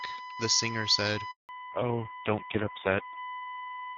the singer said, Oh, don't get upset.